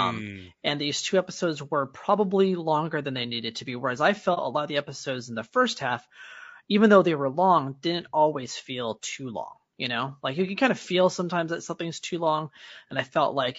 Um, and these two episodes were probably longer than they needed to be. Whereas I felt a lot of the episodes in the first half, even though they were long, didn't always feel too long you know like you can kind of feel sometimes that something's too long and i felt like